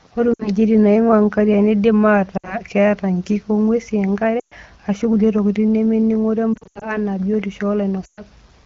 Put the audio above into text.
Ore ng'wejitin neing'waa nkariak neidim ataa ataa keata nkik ong'wesi enkare, ashua kulie tokitin nemening'ore mbuka enaa biotisho oolainosak.